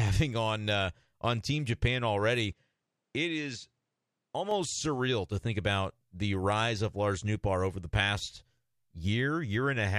having on uh, on Team Japan already. It is almost surreal to think about the rise of Lars Nootbaar over the past year, year and a